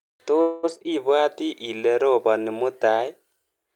Tos ibwati ile ropani mutai?